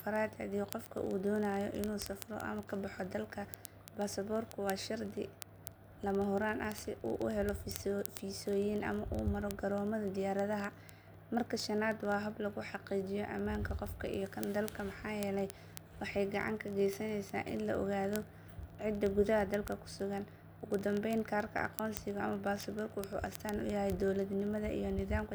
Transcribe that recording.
afraad, haddii qofka uu doonayo inuu safro ama ka baxo dalka, baasaboorku waa shardi lama huraan ah si uu u helo fiisooyin ama u maro garoomada diyaaradaha. Marka shanaad, waa hab lagu xaqiijiyo ammaanka qofka iyo kan dalka maxaa yeelay waxay gacan ka geysaneysaa in la ogaado cidda gudaha dalka ku sugan. Ugu dambeyn, kaarka aqoonsiga ama baasaboorku wuxuu astaan u yahay dawladnimada iyo nidaamka